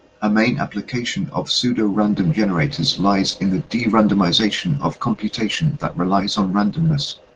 A main application of pseudorandom generators lies in the de-randomization of computation that relies on randomness.